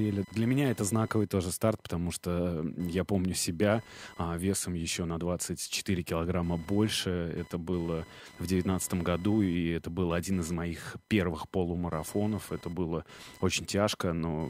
апреля. Для меня это знаковый тоже старт, потому что я помню себя а, весом еще на 24 килограмма больше. Это было в 2019 году, и это был один из моих первых полумарафонов. Это было очень тяжко, но